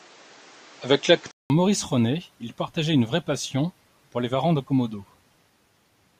Avec l'acteur Maurice Ronet, il partageait une vraie passion pour les varans de Komodo.